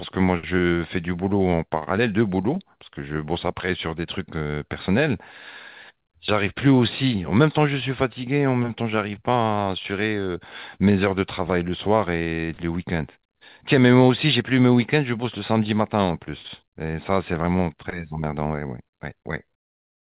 que moi je fais du boulot en parallèle, deux boulots, parce que je bosse après sur des trucs euh, personnels. J'arrive plus aussi. En même temps, je suis fatigué. En même temps, j'arrive pas à assurer euh, mes heures de travail le soir et le week-end. Tiens, mais moi aussi, j'ai plus mes week-ends. Je bosse le samedi matin en plus. Et ça, c'est vraiment très emmerdant. Ouais, ouais, ouais, ouais.